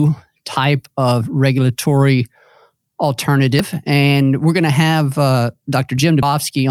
type of regulatory alternative. And we're going to have uh, Dr. Jim Dubovsky